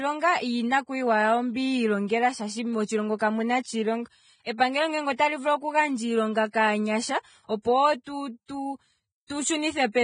iilonga yiinakuyiwa yawo mbi yiilongela, shaashi motshilongo kamuna iilonga, epangelone otali vulu okugandja iilonga kaanyasha opo tu- tu- tu tshunithe